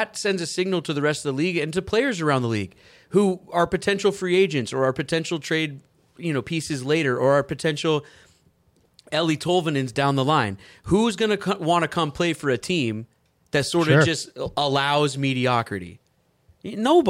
that sends a signal to the rest of the league and to players around the league who are potential free agents or are potential trade, you know, pieces later or are potential Eeli Tolvanen's down the line. Who's going to co- want to come play for a team that sort of just allows mediocrity? Nobody.